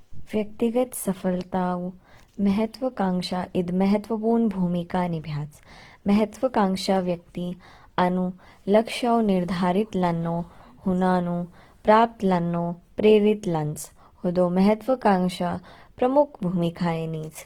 व्यक्तिगत सफलता ऊ महत्तवकांक्षा ईद महत्त्वपूर्ण भूमिका निभैच। महत्तवकांक्षा व्यक्ति आनु लक्ष्यो निर्धारित लान्नौ हुना नु प्राप्त लान्नौ प्रेरित लानच। हदौ महत्तवकांक्षा प्रमुख भूमिकाए निच,